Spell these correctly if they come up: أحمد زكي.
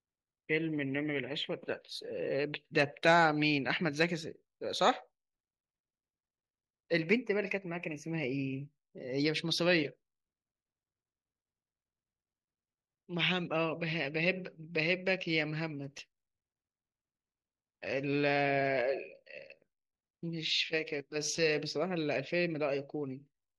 فيلم النمر بالعشوة ده آه، ده بتاع مين احمد زكي س- صح البنت بقى اللي كانت معاك كان اسمها ايه آه، هي مش مصرية مهم اه به- بهب بهبك يا محمد ال مش فاكر بس بصراحة الفيلم ده أيقوني